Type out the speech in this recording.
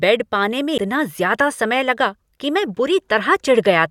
bed पाने में इतना ज़्यादा समय लगा कि मैं बुरी तरह चिढ़ गया